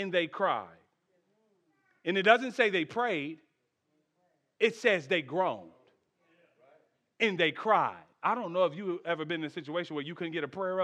and they cried. And it doesn't say they prayed, it says they groaned and they cried. I don't know if you've ever been in a situation where you couldn't get a prayer